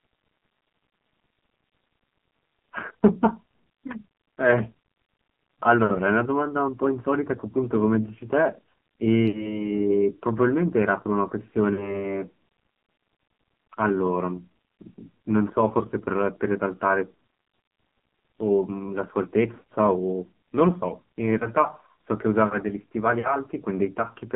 Eh, allora, è una domanda un po' insolita che appunto, come dici te, e probabilmente era per una questione, allora, non so, forse per, per esaltare o, mh, la sua altezza o... non lo so. In realtà so che usava degli stivali alti con dei tacchi per